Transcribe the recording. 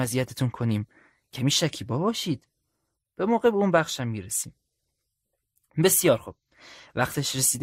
اذیتتون کنیم کمی شکیبا باشید به موقع به اون بخشم میرسیم بسیار خوب وقتش رسیده